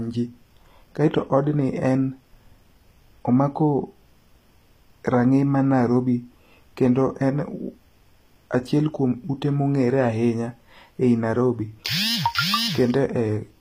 ji. Kaeto odni en omako rang'i ma Nairobi kendo en achiel kuom ute mong'ere ahinya ei Nairobi kendo e